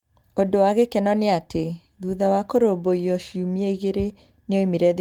Ũndũ wa gĩkeno nĩ atĩ, thutha wa kũrũmbũiyo ciumia igĩrĩ, nĩ oimire